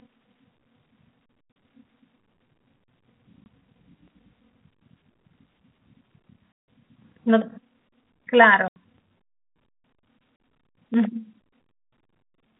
no, claro, ujú,